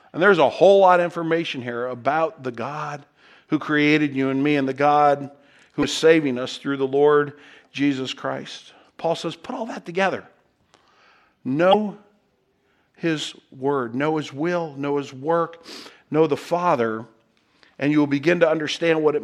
And there's a whole lot of information here about the God who created you and me and the God who is saving us through the Lord Jesus Christ. Paul says, put all that together. Know his word, know his will, know his work, know the Father and you will begin to understand what it